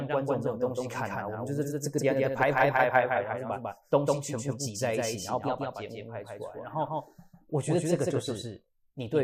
让观众没有东西看啊。”我们就在这这个地方在排排排排排，然后是把东西全部挤在一起，然后一定要把节目拍出来。然后我觉得这个就是你